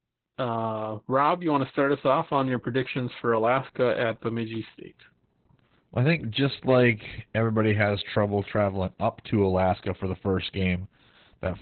uh, Rob, you want to start us off on your predictions for Alaska at Bemidji State? I think just like everybody has trouble traveling up to Alaska for the first game, that